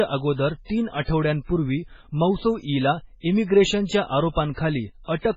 अगोदर तीन आठवड्यांपूर्वी मौसौईला इमिग्रेशनच्या आरोपांखाली अटक